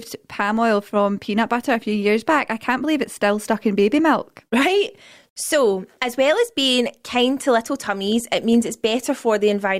palm oil from peanut butter a few years back. I can't believe it's still stuck in baby milk. Right? So, as well as being kind to little tummies, it means it's better for the environment